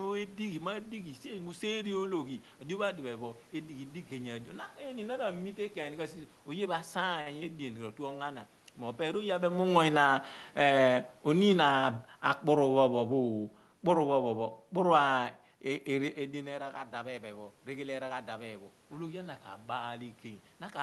seon oh miu seere oologhi adio pho adiphe pho edighi digey a dio, eeni na r̍ r̀ aamite bin oye ma saaih edien ra tu onga ana opeer oge abem mo miuungo nyina oniin akpurupho phon phoooh kueen kpuru pho pho phon pho r' eghe le eraghada, eraghada phi phon pho oologhi ana ka baal igey. Na